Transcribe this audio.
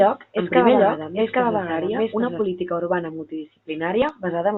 En primer lloc, és cada vegada més necessària una política urbana multidisciplinària basada